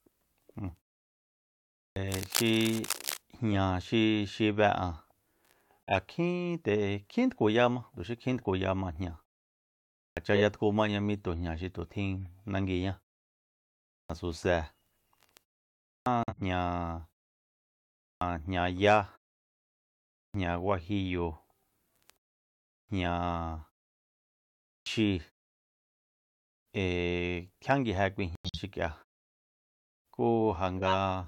Jun ee xi jña xi- xi beꞌan ja kjin nde kjin tkuyama tuxi kjin tkuyama jña ja chayatkumaña mi tu jña xitu tjin nanguiña suse tjian jña- jñaya jña guajiyo jña- kixi ee tjian nguieje kui jña xikꞌia kúu ja